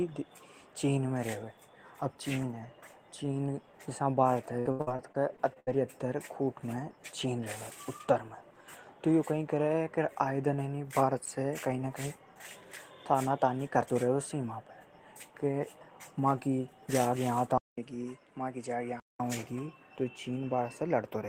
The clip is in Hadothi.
वा रेवे। चीन जसा भारत के अद्दर खुट में उत्तर की आड़ी हेगो। तो यो कई के आया दन भारत से तानातानी करतो रेवे। के माकी जाग या तक हेगी तो यो लड़तो